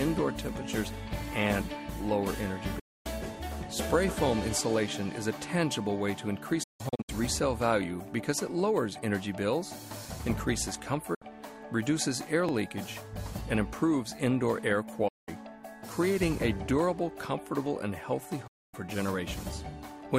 indoor temperatures and lower energy Spray foam insulation is a tangible way to increase a home's resale value because it lowers energy bills, increases comfort, reduces air leakage, and improves indoor air quality, creating a durable, comfortable, and healthy home for generations. When